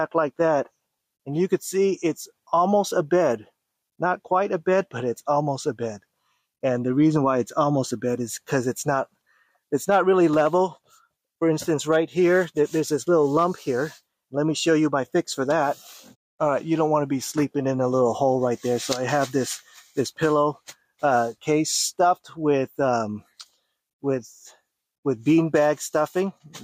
like that and you could see it's almost a bed. Not quite a bed, but it's almost a bed. And the reason why it's almost a bed is because it's not it's not really level. For instance, right here, there's this little lump here. Let me show you my fix for that uh, you don't want to be sleeping in a little hole right there. So I have this this pillow uh, case stuffed with um, with with beanbag stuffing.